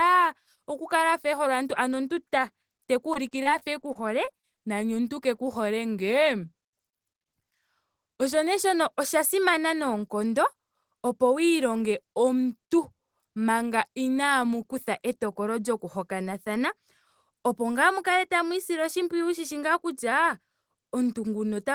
oku kala efa e hole aantu. ano omuntu ta- teku ulikile afa e ku hole. nani omuntu keku hole ngee. Osho nee shono osha simana noonkondo opo wu ilonge omuntu manga inaamu kuthe etokolo lyoku hokanathana opo ngaa mu kale tamu sile oshipwiyu. wushishi ngaa kutya omuntu nguno ota